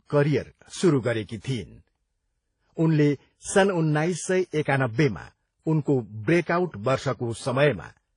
career सुरु गरेकी थिइन्, उनले सन् उन्नाइस सय एकानब्बेमा उनको ब्रेकआउट वर्षको समयमा,